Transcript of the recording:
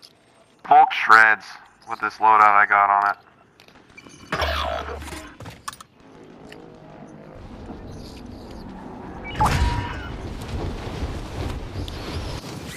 Volk shreds with this loadout I got on it.